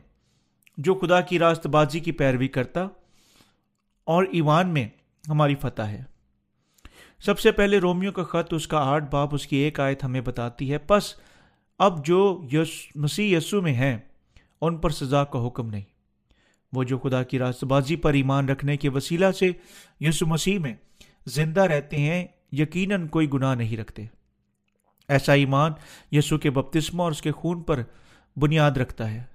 جو خدا کی راست بازی کی پیروی کرتا اور ایوان میں ہماری فتح ہے سب سے پہلے رومیو کا خط اس کا آٹھ باپ اس کی ایک آیت ہمیں بتاتی ہے بس اب جو یس مسیح یسو میں ہیں ان پر سزا کا حکم نہیں وہ جو خدا کی راست بازی پر ایمان رکھنے کے وسیلہ سے یسو مسیح میں زندہ رہتے ہیں یقیناً کوئی گناہ نہیں رکھتے ایسا ایمان یسو کے بپتسمہ اور اس کے خون پر بنیاد رکھتا ہے